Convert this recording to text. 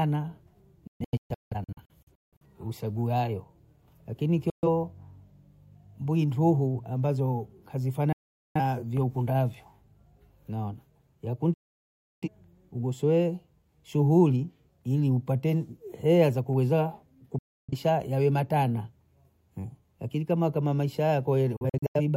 ne Maisha matana useguayo, lakini kio mbwi nduhu ambazo hazifanana na viyu nkundavyo naona, wakuntigwa ugosowe shuhuli ili upate heya za kuweza kupata Maisha yawe matana, yakini kama Maisha haya kweyi waiga